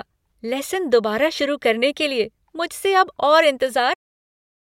lesson दोबारा शुरू करने के लिए, मुझसे अब और इंतज़ार नहीं हो रहा